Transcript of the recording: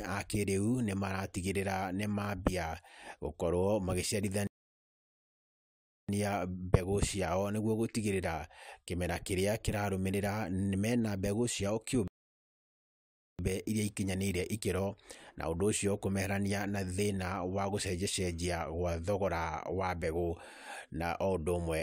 a kĩrĩu nĩ maratigĩrĩra nĩ mambia gũkorwo magĩciarithania mbegũ ciao nĩguo gũtigĩrĩra, kĩmera kĩrĩa kĩrarũmĩrĩra mena mbegũ ciao kĩumbe irĩa ikinyanĩirie ikĩro. Na ũndũ ũcio kũmeherania na thĩna wa gũcenja cenjia gwa thogora wa mbegũ, na o ũndũ ũmwe